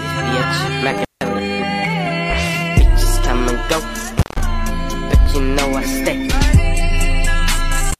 bitch, black and Bitches come and go, bro, but you know I stay.